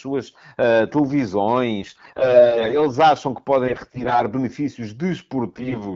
suas televisões, eles eles acham que podem retirar benefícios desportivos